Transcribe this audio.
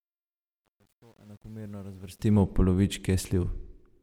Na testo enakomerno razvrstimo polovičke sliv.